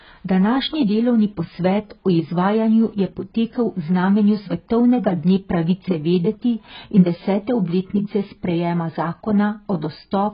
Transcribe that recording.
Današnji delovni posvet o izvajanju je potekal v znamenju svetovnega dne pravice vedeti in desete obletnice sprejema zakona o dostopu